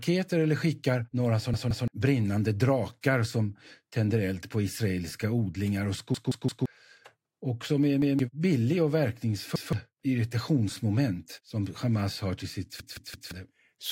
raketer eller skickar några sådana här brinnande drakar som tänder eld på israeliska odlingar och skogar och som är en mycket billig och verkningsfull irritationsmoment som Hamas har till sitt förfogande.